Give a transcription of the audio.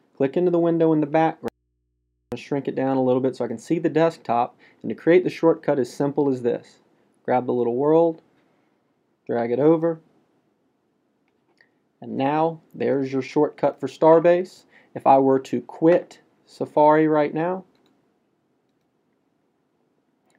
Click into the window in the background. going to shrink it down a little bit so I can see the desktop. And to create the shortcut as simple as this. Grab the little world, drag it over, and now there's your shortcut for Starbase. If I were to quit Safari right now,